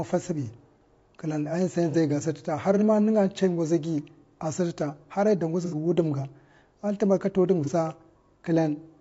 maffa sabi kina isa nzaiga sata har mana ninga tsaiya a ngoza'agi satata hara ide ngozga a wudumga. klam